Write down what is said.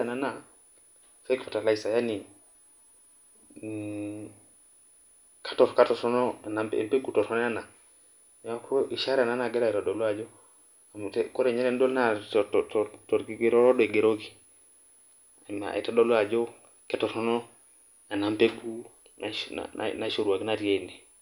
atorok embeku toronok ena ishara ena nagira aitodolu ajo kigero torangi odo ina itadolu ajo kitorok enapeku naishooyieki